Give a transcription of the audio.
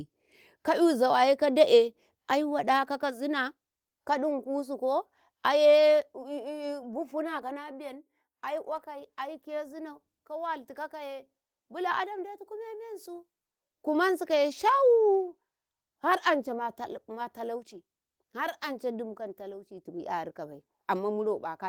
ka“yu zawaye ka kada'ee'h ai waɗaka kazina kaɗinkusu kou aye buhunakau naben ai akwai aiy kezino, kawaltikakaye bil-adam Ndetu kume mesuu kamansuye shau har ancau har ancou ma talau, talauci har ance Ndimkam talaucin 'yarikabai amman muroƃaka